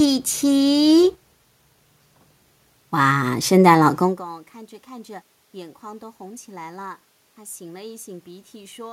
琪琪，哇！圣诞老公公看着看着，眼眶都红起来了。他醒了一醒，鼻涕说